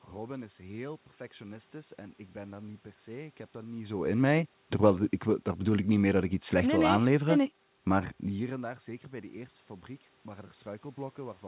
Robin is heel perfectionistisch en ik ben dat niet per se. Ik heb dat niet zo in mij. Terwijl ik, daar bedoel ik niet mee dat ik iets slecht wil aanleveren. maar hier en daar, zeker bij de eerste fabriek, waren er struikelblokken waarvan